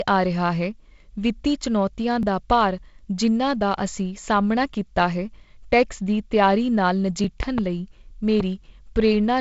ਆ ਰਿਹਾ ਹੈ, ਵਿੱਤੀ ਚੁਣੌਤੀਆਂ ਦਾ ਭਾਰ ਜਿਨ੍ਹਾਂ ਦਾ ਅਸੀਂ ਸਾਹਮਣਾ ਕੀਤਾ ਹੈ, ਟੈਕਸ ਦੀ ਤਿਆਰੀ ਨਾਲ ਨਜਿੱਠਣ ਲਈ ਮੇਰੀ ਪ੍ਰੇਰਣਾ